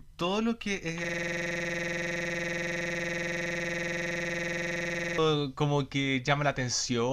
todo lo que eh, pecado como que llama la atención,